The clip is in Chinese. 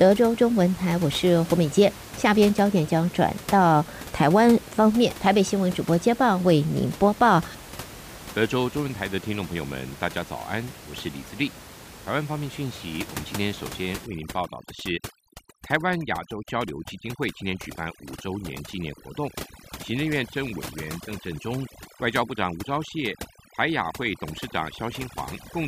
德州中文台，我是胡美健。下边焦点将转到台湾方面。台北新闻主播接棒为您播报。德州中文台的听众朋友们，大家早安，我是李自立。台湾方面讯息，我们今天首先为您报道的是，台湾亚洲交流基金会今天举办五周年纪念活动。行政院政委员邓正中，外交部长吴钊燮。台雅会董事长肖新煌共